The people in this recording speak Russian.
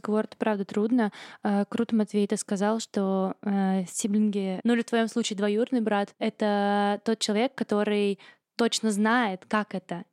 разговор, это правда трудно. Э, круто Матвей, ты сказал, что э, сиблинги, ну или в твоем случае двоюродный брат, это тот человек, который точно знает, как это,